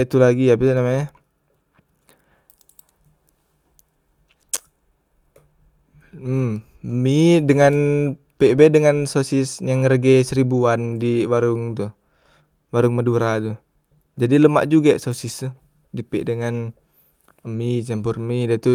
apelagi ape namenye em mi dengan pek be dengan sosis yang harge seribuan di warong tu, warong madura tu, jadi lemak juge sosis tu di pek dengan mi campor mi dah tu